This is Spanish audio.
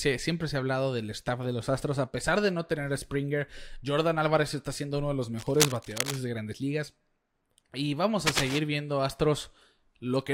siempre se ha hablado del staff de los Astros. A pesar de no tener Springer, Jordan Álvarez está siendo uno de los mejores bateadores de grandes ligas. Y vamos a seguir viendo Astros, lo